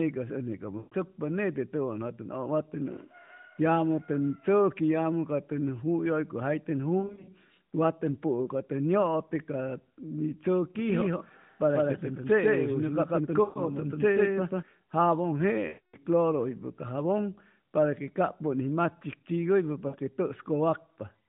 ney ca'sa ʉnje cap chʉcpa nete tʉwan wa tʉn wa tʉn yamʉ tʉn tzʉqui yamʉ ca tʉn juyʉycuy jay tʉn julli wa tʉn pʉʉ ca tʉn yʉte ca tzʉquijʉ para que tʉn chewʉ shinʉ cap tʉn cʉmʉ tʉn chepa jabon jeeŋ cloro hʉypa ca jabon para que cap pʉn'is hʉy magchichigʉypa para que tʉs cʉwacpa